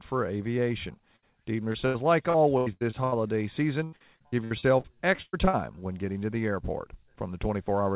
for aviation. Duebner says, like always this holiday season, give yourself extra time when getting to the airport. From the 24 hour